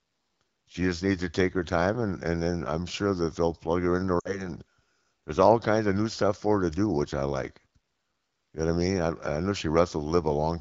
she just needs to take her time, and and then I'm sure that they'll plug her in the and there's all kinds of new stuff for her to do, which I like. You know what I mean? I, I know she wrestled live a long